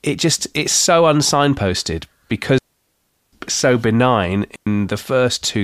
it just it's so unsignposted because so benign in the first two